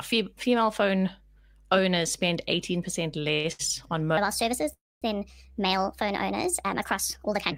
fe- female phone owners spend 18% less on mobile services than male phone owners um, across all the